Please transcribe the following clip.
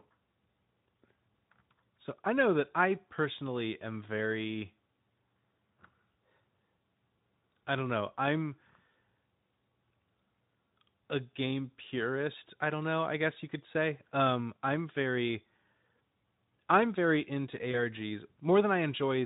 So I know that I personally am very I don't know. I'm a game purist. I don't know. I guess you could say. Um, I'm very I'm very into ARGs more than I enjoy